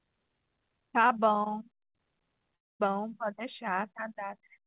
Tá bom, bom, pode deixar, tá dado.